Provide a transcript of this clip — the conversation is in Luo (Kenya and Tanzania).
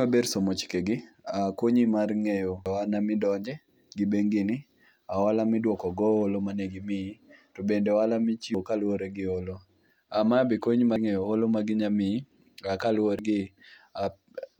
gimaber somo chikegi, konyi mar ng'eyo ohala midonje gi bengine, ohala miduoko go hola mane gimiyi to bende ohala michiwo kaluwore gi holo. Ma be konyi mar ng'eyo holo ma ginyalo miyi kaluwore gi